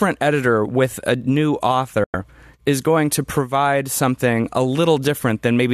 editor with a new author is going to provide something a little different than maybe